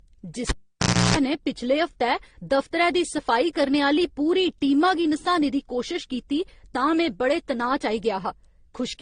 जिसलै ने पिछले हफ्तै दफतरै दी सफाई करने आह्‌ली पूरी टीमा गी नसाने दी कोशश कीती तां में बड़े तनाऽ च आई गेआ हा।